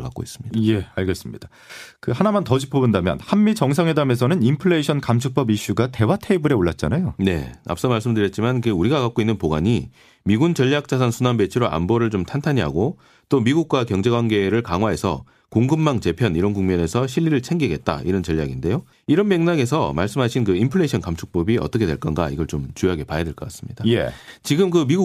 갖고 있습니다. 예, 알겠습니다. 그 하나만 더 짚어본다면 한미 정상회담에서는 인플레이션 감축법 이슈가 대화 테이블에 올랐잖아요. 네, 앞서 말씀드렸지만 그 우리가 갖고 있는 보관이 미군 전략자산 순환 배치로 안보를 좀 탄탄히 하고 또 미국과 경제 관계를 강화해서 공급망 재편 이런 국면에서 실리를 챙기겠다 이런 전략인데요. 이런 맥락에서 말씀하신 그 인플레이션 감축법이 어떻게 될 건가 이걸 좀 주요하게 봐야 될 것 같습니다. 예. 지금 그 미국